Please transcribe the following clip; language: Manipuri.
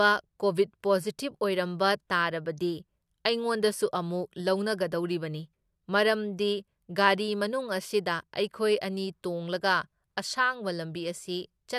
ꯀꯣꯕꯤꯠ ꯄꯣꯖꯤꯇꯤꯚ ꯑꯣꯏꯔꯝꯕ ꯇꯥꯔꯕꯗꯤ ꯑꯩꯉꯣꯟꯗꯁꯨ ꯑꯃꯨꯛ ꯂꯧꯅꯒꯗꯣꯔꯤꯕꯅꯤ ꯃꯔꯝꯗꯤ ꯒꯥꯔꯤ ꯃꯅꯨꯡ ꯑꯁꯤꯗ ꯑꯩꯈꯣꯢ ꯑꯅꯤ ꯇꯣꯡꯂꯒ ꯑꯁꯥꯡꯕ ꯂꯝꯕꯤ ꯑꯁꯤ